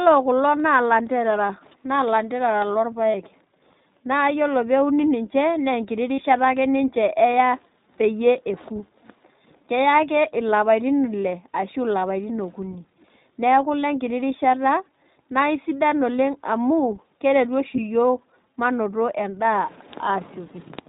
kulo na kanderea nalanderera na iyiolo peuni ninche na enkiti rishat eya oeya eoku keya ake lapatin ile ashu okunineaku nenkiti rushata amu keretu osgu yiok mainoto enkurma asikoki.